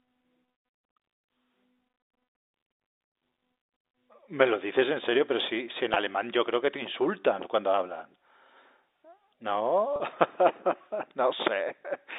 Me lo dices en serio, pero si, si en alemán yo creo que te insultan cuando hablan. No, no sé.